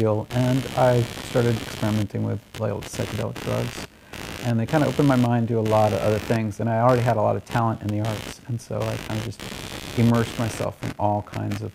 feel. And I started experimenting with like psychedelic drugs, and they kind of opened my mind to a lot of other things. And I already had a lot of talent in the arts, and so I kind of just immersed myself in all kinds of